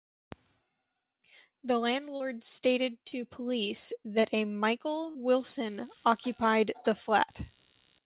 The landlord stated to police that a "Michael Wilson" occupied the flat.